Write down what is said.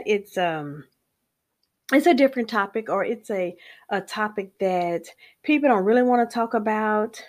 it's um it's a different topic or it's a a topic that people don't really want to talk about